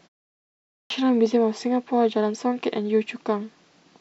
National Museum of Singapore Jalan Songket and Yio Chu Kang